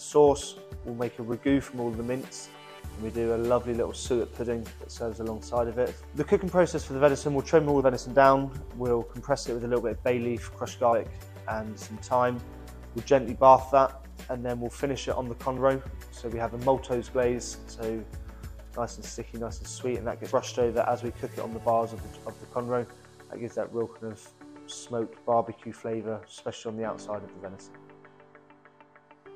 sauce, we'll make a ragu from all the mince, and we do a lovely little suet pudding that serves alongside of it. The cooking process for the venison, we'll trim all the venison down, we'll compress it with a little bit of bay leaf, crushed garlic and some thyme. We'll gently bath that and then we'll finish it on the konro. So we have a maltose glaze, so nice and sticky, nice and sweet, and that gets brushed over as we cook it on the bars of the, of the konro. That gives that real kind of smoked barbecue flavour, especially on the outside of the venison.